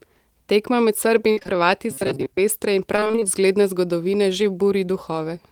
Tekma med Srbi in Hrvati zaradi pestre in prav nič zgledne zgodovine že buri duhove.